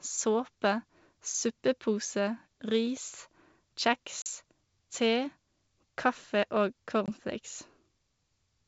såpe, suppepose , ris, kjeks, te, kaffe og cornflakes.